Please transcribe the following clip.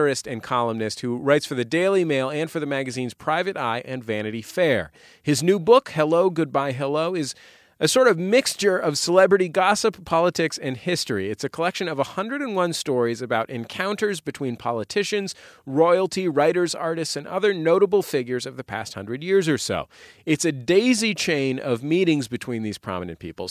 and columnist who writes for the Daily Mail and for the magazines Private Eye and Vanity Fair. His new book, Hello, Goodbye, Hello, is a sort of mixture of celebrity gossip, politics, and history. It's a collection of 101 stories about encounters between politicians, royalty, writers, artists, and other notable figures of the past hundred years or so. It's a daisy chain of meetings between these prominent people.